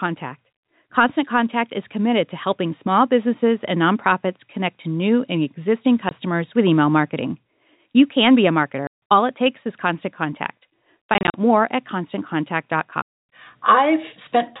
Contact. Constant Contact is committed to helping small businesses and nonprofits connect to new and existing customers with email marketing. You can be a marketer. All it takes is Constant Contact. Find out more at constantcontact.com. I've spent